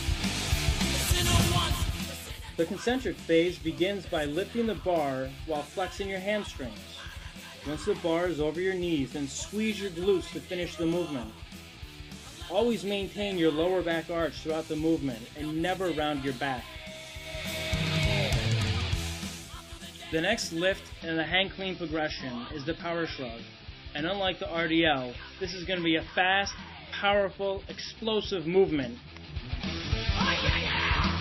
The concentric phase begins by lifting the bar while flexing your hamstrings. Once the bar is over your knees, then squeeze your glutes to finish the movement. Always maintain your lower back arch throughout the movement and never round your back. The next lift in the hang clean progression is the power shrug. And unlike the RDL, this is going to be a fast, powerful, explosive movement